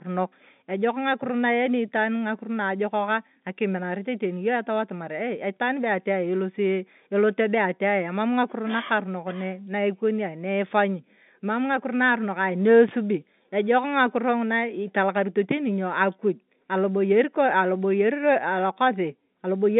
ejok ng'akiro na iyaani itaan ng'akiro naajokokak na kiminarete yong'o etau atamaria ee itaan be atia elasi elote benaifanyi mama ngakiro na karinok na esusi ejok ngakoro nguna italakarito teni akuj aloboyer alokosi aloboyer